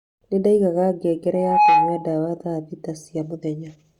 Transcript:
nĩ ndaigaga ngengere gĩa kũnyua ndawa thaa thita cia mũthenya